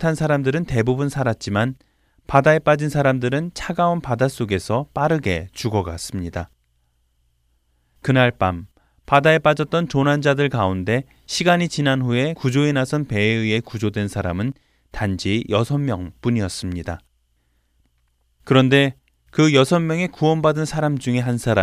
탄 사람들은 대부분 살았지만 바다에 빠진 사람들은 차가운 바닷속에서 빠르게 죽어갔습니다. 그날 밤 바다에 빠졌던 조난자들 가운데 시간이 지난 후에 구조에 나선 배에 의해 구조된 사람은 단지 6명 뿐이었습니다. 그런데 그 여섯 명의 구원받은 사람 중에 한 사람이